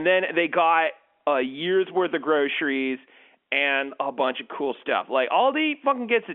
then they got a year's worth of groceries and a bunch of cool stuff. Like Aldi fucking gets it